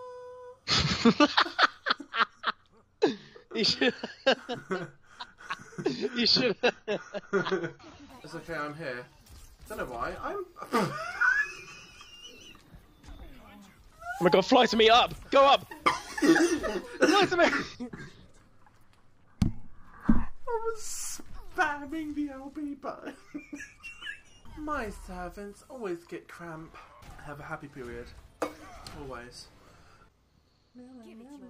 Hard, no. you should. you should. it's okay, I'm here. Don't know why. I'm. oh my god, fly to me up! Go up! fly to me! I was spamming the LB button. My servants always get cramp. Have a happy period. Always. Give it